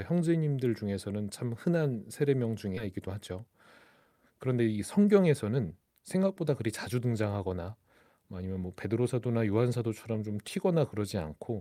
형제님들 중에서는 참 흔한 세례명 중에 하나이기도 하죠. 그런데 이 성경에서는 생각보다 그리 자주 등장하거나 아니면 뭐 베드로사도나 요한사도처럼 좀 튀거나 그러지 않고